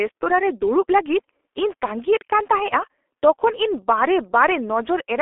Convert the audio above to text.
restaurant ᱨᱮ ᱫᱩᱲᱩᱵ ᱞᱟᱹᱜᱤᱫ ᱤᱧ ᱛᱟᱺᱜᱤᱭᱮᱫ ᱠᱟᱱ ᱛᱟᱦᱮᱸᱜᱼᱟ ᱛᱚᱠᱷᱚᱱ ᱤᱧ ᱵᱟᱨᱮ ᱵᱟᱨᱮ ᱱᱚᱡᱚᱨ